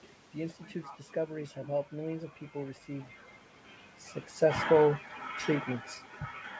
The Institute's discoveries have helped millions of people receive successful treatments.